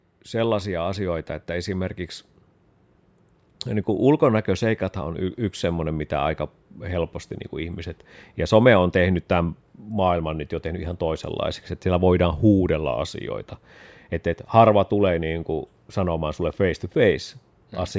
sellaisia asioita, että esimerkiksi niin kuin ulkonäköseikathan on y- yksi semmoinen, mitä aika helposti niin kuin ihmiset, ja some on tehnyt tämän maailman nyt jo tehnyt ihan toisenlaiseksi, että siellä voidaan huudella asioita. Että et harva tulee niin kuin sanomaan sulle face to face, hmm.